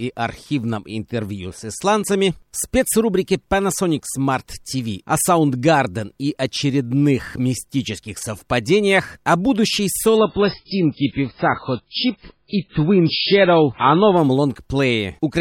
и архивном интервью с исландцами, спецрубрике Panasonic Smart TV, о Soundgarden и очередных мистических совпадениях, о будущей соло-пластинке певца Hot Chip и Twin Shadow о новом лонгплее